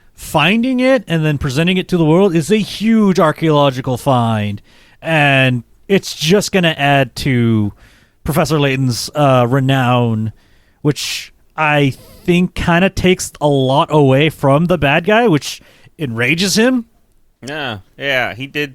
finding it and then presenting it to the world is a huge archaeological find, and it's just going to add to Professor Layton's uh, renown, which I think kind of takes a lot away from the bad guy, which enrages him. Yeah, yeah, he did